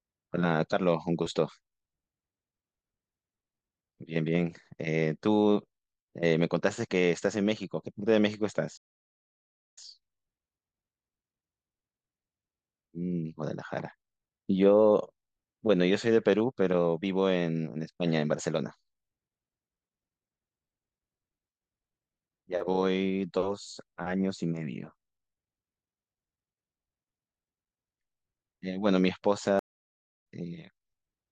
Hola, Carlos, un gusto. Bien, bien. Eh, tú eh, me contaste que estás en México. ¿Qué parte de México estás? Mm, Guadalajara. Yo, bueno, yo soy de Perú, pero vivo en, en España, en Barcelona. Ya voy dos años y medio. Eh, bueno, mi esposa, eh,